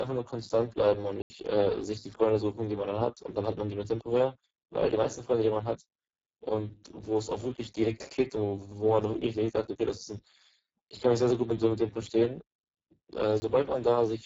einfach nur konstant bleiben und nicht äh, sich die Freunde suchen, die man dann hat und dann hat man die nur temporär, weil die meisten Freunde, die man hat und wo es auch wirklich direkt klickt und wo, wo man auch wirklich direkt sagt, okay, das ist ein, ich kann mich sehr, sehr gut mit so mit dem verstehen äh, sobald man da sich